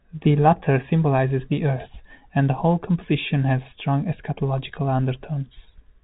The latter symbolizes the Earth, and the whole composition has strong eschatological undertones.